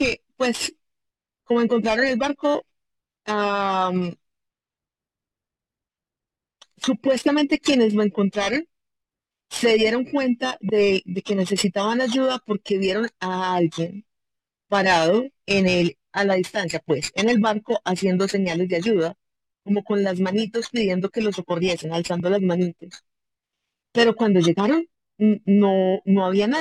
que, pues, como encontraron el barco, am, supuestamente quienes lo encontraron se dieron cuenta de, de que necesitaban ayuda porque vieron a alguien parado en el, a la distancia, pues, en el barco haciendo señales de ayuda, como con las manitos pidiendo que los socorriesen, alzando las manitos. Pero cuando llegaron, n- no, no había